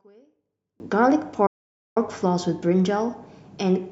Kueh Garlic Pork Pork Floss with brinjal and